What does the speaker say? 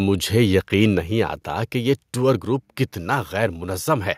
مجھے یقین نہیں آتا کہ یہ ٹور گروپ کتنا غیر منظم ہے۔